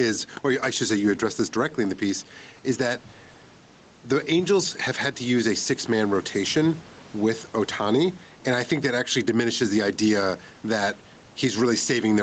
is, or I should say, you address this directly in the piece, is that the Angels have had to use a six man rotation with Ohtani, and I think that actually diminishes the idea that he's really saving their